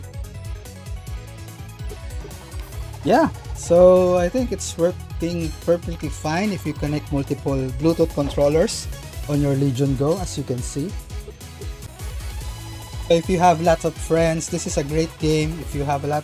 Yeah, so I think it's working perfectly fine if you connect multiple Bluetooth controllers on your Legion Go as you can see. if you have lots of friends, this is a great game. If you have a lot